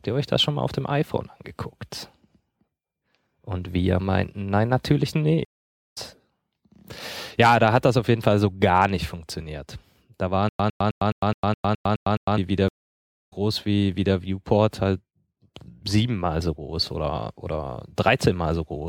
ihr euch das schon mal auf dem iPhone angeguckt? Und wir meinten, nein, natürlich nicht. Ja, da hat das auf jeden Fall so gar nicht funktioniert. Da waren wie, wie der Viewport halt siebenmal so groß oder, oder 13 mal so groß